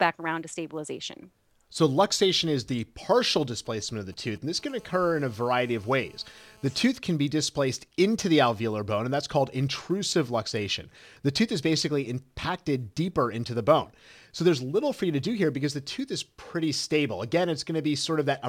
back around to stabilization. So, luxation is the partial displacement of the tooth, and this can occur in a variety of ways. The tooth can be displaced into the alveolar bone, and that's called intrusive luxation. The tooth is basically impacted deeper into the bone. So, there's little for you to do here because the tooth is pretty stable. Again, it's going to be sort of that